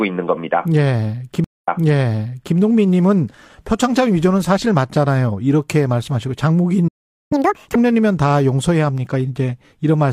있는 겁니다. 예, 김동민님은 표창장 위조는 사실 맞잖아요. 이렇게 말씀하시고 장무기님도 청년이면 다 용서해야 합니까? 이제 이런